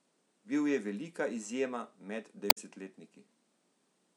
Bil je velika izjema med devetdesetletniki.